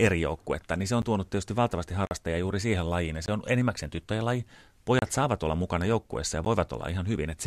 eri joukkuetta. Niin se on tuonut tietysti valtavasti harrastajia juuri siihen lajiin. Ja se on enimmäkseen tyttöjen laji. Pojat saavat olla mukana joukkueessa ja voivat olla ihan hyvin. Että se